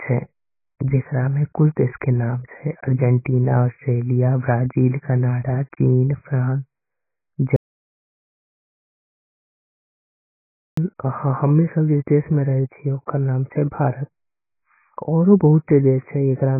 चहें जिकरा में कुछ देश के नाम चहें। अर्जंटीना, अस्ट्रेलिया, ब्राजील, कनाडा, चीन, फ्रांथ। जिस। देश में रही चीहोंका नाम चहें भारत अर्जंटीना पूरा दुनिया में। बहुत्ते देश चहें जिकरा